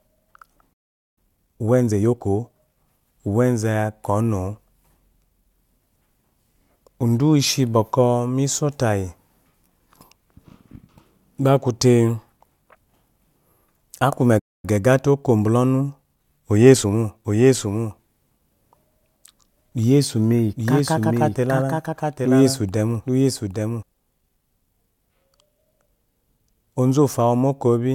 uwnze eyi okɔo owneze aka ɔnuo udu ushi bwokwo miso tayi gba akate aku nega ega te oko bula ɔnu oya esuma lyesu me yi ka telala oyesu damo onzu ufo awoo moko